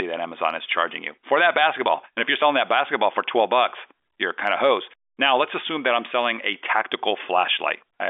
that Amazon is charging you for that basketball. And if you're selling that basketball for 12 bucks, you're kind of hosed. Now, let's assume that I'm selling a tactical flashlight. I